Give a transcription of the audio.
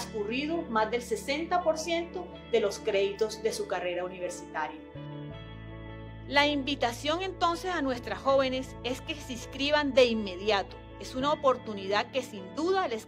transcurrido más del 60% de los créditos de su carrera universitaria. La invitación entonces a nuestras jóvenes es que se inscriban de inmediato. Es una oportunidad que sin duda les